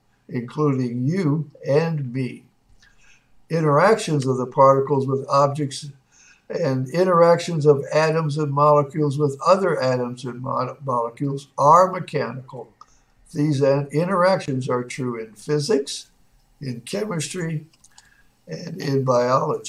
including you and me. Interactions of the particles with objects and interactions of atoms and molecules with other atoms and mo- molecules are mechanical. These interactions are true in physics, in chemistry, and in biology.